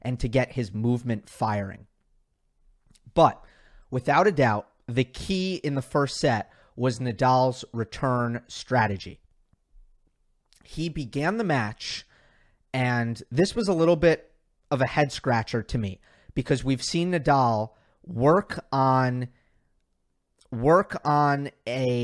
and to get his movement firing. But without a doubt, the key in the first set was Nadal's return strategy. He began the match, and this was a little bit of a head scratcher to me because we've seen Nadal work on work on a